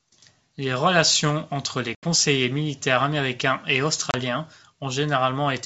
Les relations entre les conseillers militaires américains et australiens ont généralement été